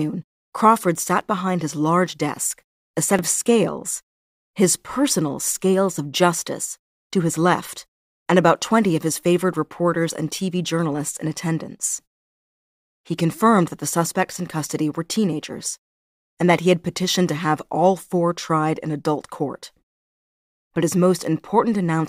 Crawford sat behind his large desk, a set of scales, his personal scales of justice, to his left, and about 20 of his favored reporters and TV journalists in attendance. He confirmed that the suspects in custody were teenagers and that he had petitioned to have all four tried in adult court. But his most important announcement